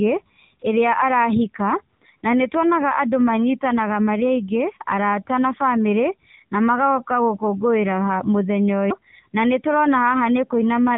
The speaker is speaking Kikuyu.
ĩngĩ ĩrĩa arahika. Na nĩtuonaga andũ manyitanaga marĩ aingĩ arata na bamĩrĩ na magoka gũkũngũĩra mũthenya ũyũ na nĩ tũrona haha nĩ kũina